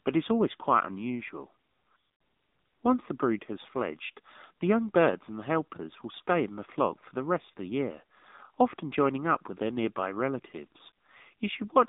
but is always quite unusual. Once the brood has fledged, the young birds and the helpers will stay in the flock for the rest of the year, often joining up with their nearby relatives. You should watch